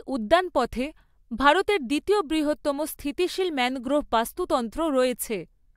উদ্যানপথে ভারতের দ্বিতীয় বৃহত্তম স্থিতিশীল ম্যানগ্রোভ বাস্তুতন্ত্র রয়েছে।